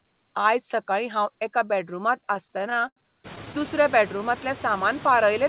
आयज सकाळीं हांव एका बॅडरूमांत आसतना दुसऱ्या बॅडरूमांतले सामान फारायलें